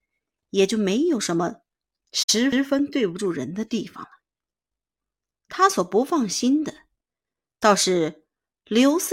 也就没有什么十分对不住人的地方了。他所不放心的，倒是刘四